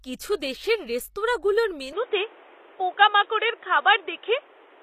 কিছু দেশের রেস্তোরাঁগুলোর মেনুতে পোকামাকড়ের খাবার দেখে